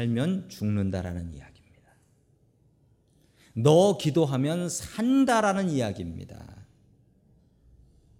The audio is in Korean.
살면 죽는다라는 이야기입니다. 너 기도하면 산다라는 이야기입니다.